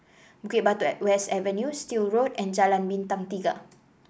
Bukit Batok West Avenue Still Road and Jalan Bintang Tiga